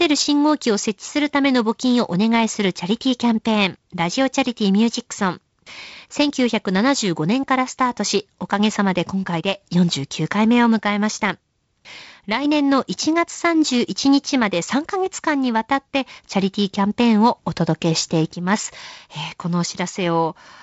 出る信号機を設置するための募金をお願いするチャリティーキャンペーン、ラジオチャリティーミュージックソン。1975年からスタートし、おかげさまで今回で49回目を迎えました。来年の1月31日まで3ヶ月間にわたってチャリティーキャンペーンをお届けしていきます。えー、このお知らせを